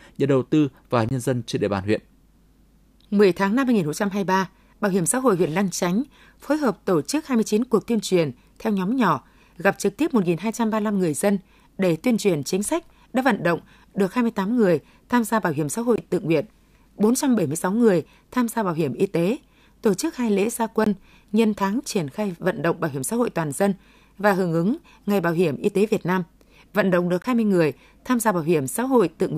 nhà đầu tư và nhân dân trên địa bàn huyện. 10 tháng năm 2023, Bảo hiểm xã hội huyện Lăng Chánh phối hợp tổ chức 29 cuộc tuyên truyền theo nhóm nhỏ, gặp trực tiếp 1.235 người dân để tuyên truyền chính sách đã vận động được 28 người tham gia bảo hiểm xã hội tự nguyện, 476 người tham gia bảo hiểm y tế, tổ chức hai lễ gia quân nhân tháng triển khai vận động bảo hiểm xã hội toàn dân – và hưởng ứng Ngày Bảo hiểm Y tế Việt Nam, vận động được 20 người tham gia bảo hiểm xã hội tự